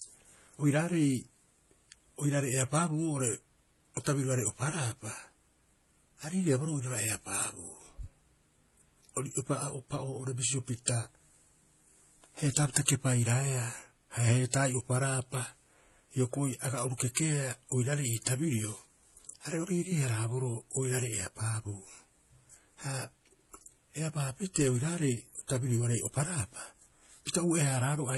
Oiraarei, oiraarei eapaabuu oo'ore o tabirioarei oparaapa, a riirii- haraaboroo oiraba eapaabuu o riopa'opa oo'ore bisio pita heetaapita kepairaea haia heetaai oparaapa. Hioko'i aga oru kekeea oiraarei ii tabirio are o riirii- haraaboroo oiraarei eapaabuu. Ha eapaapite oiraarei o tabirioarei oparaapa, pita ue'e- haaraaroo